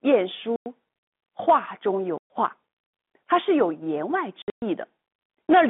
晏殊话中有话，他是有言外之意的。那